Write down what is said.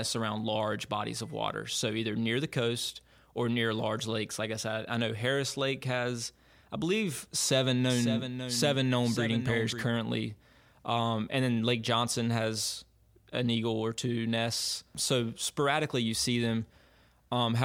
around large bodies of water so either near the coast or near large lakes like i said i know harris lake has i believe seven known seven known breeding pairs currently um, and then Lake Johnson has an eagle or two nests. So sporadically you see them. Um,